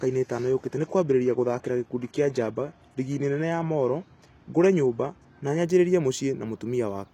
mĩakainĩ ĩtano yũkĩte nĩ kwambĩrĩria gũthakĩra gĩkundi kĩa Njaba( rigiinĩ nene ya Moro), ngũre nyũmba, na nyanjĩrĩrie mũciĩ na mũtumia wakwa.